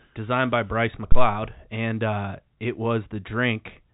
designed by Bryce McLeod and uh, it was the drink